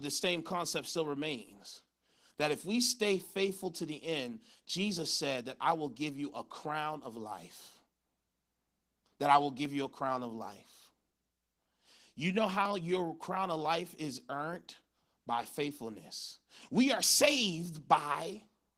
the same concept still remains. That if we stay faithful to the end, Jesus said that I will give you a crown of life. That I will give you a crown of life. You know how your crown of life is earned? By faithfulness. We are saved by